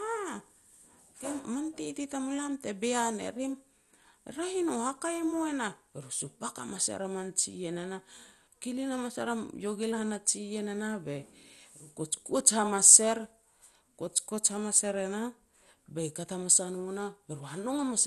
"Aah, ka man tete tamulam te bean e rim." "Raeh e no, hakei e mue nah." Be ru supak hamas er a man jiien e nah, kilin hamas er iogil ni hana jiien e nah, be ru kuej kuej hamas er, kuej kuej hamas er e nah, be kat hamas a no nah, be ru hanong hamas